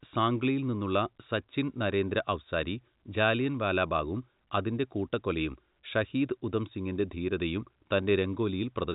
സാംഗ്ലിയിൽ നിന്നുള്ള സച്ചിൻ നരേന്ദ്ര അവ്സാരി ജാലിയൻവാലാബാഗും അതിന്റെ കൂട്ടക്കൊലയും ഷഹീദ് ഉധം സിങ്ങിന്റെ ധീരതയും തന്റെ രംഗോലിയിൽ